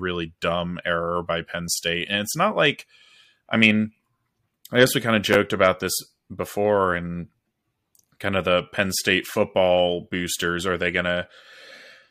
really dumb error by penn state and it's not like i mean i guess we kind of joked about this before and kind of the penn state football boosters are they going to